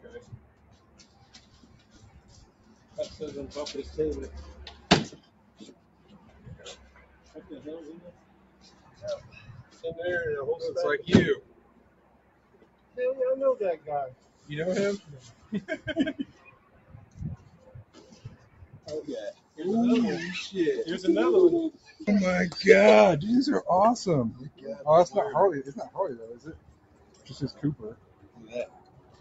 Okay. That says on top of the table in there and it holds it's like you. Hell yeah, I know that guy. You know him? oh yeah. Here's Ooh, shit. Here's another one. Oh my god, these are awesome. oh, oh that's not Harley. It's not Harley though, is it? just his Cooper. Look at that.